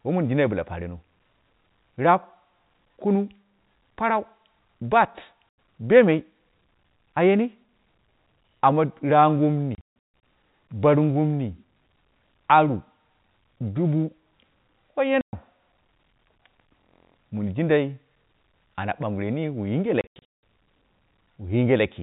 Wo mɨn jindai bɨla paghremiu, racob kumu, paran, baat, bemai, a yeni amma ram gummi, baar gumni aru, dubu, wai yanau, mɨn jindai ana bambɨren yi wu yinge laki wu yinge laki,